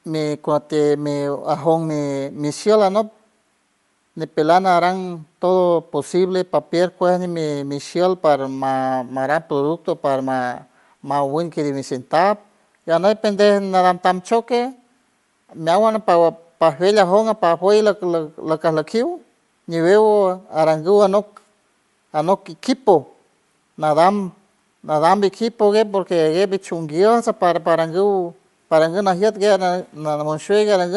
mi micueti mi ajouw mi mishiol anold ni pelana aran todo posible paper puel mi mishiold para marar producto para ma mawenke rinisentar reanail pendey nagantashoque meawanaid para pajiya jiold pajueyla paka lakiur miñegua arangu anok quiquipo nadam nadam equipu guet porque guet echu un guiosa para parangur paranguer najiot guera nanamushiul gueran